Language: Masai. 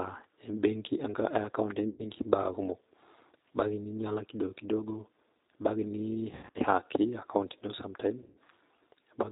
account ee benki mbaa kumok ebaiki neinyala kidogokidogo ebaiki neihaki account ino sometimes ebaiki